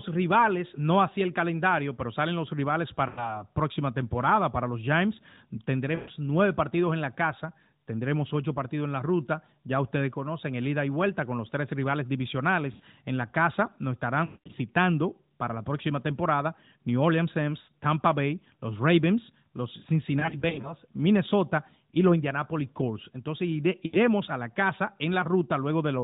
rivales, no así el calendario, pero salen los rivales para próxima temporada, para los James. Tendremos nueve partidos en la casa, Tendremos ocho partidos en la ruta, ya ustedes conocen el ida y vuelta con los tres rivales divisionales en la casa, nos estarán visitando para la próxima temporada, New Orleans Saints, Tampa Bay, los Ravens, los Cincinnati Bengals, Minnesota y los Indianapolis Colts. Entonces iremos a la casa en la ruta luego de